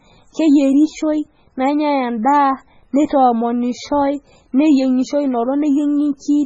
keyierishoi, nenyae edaa, neyieng'ishoi ina olong' neyieng'i nkiri,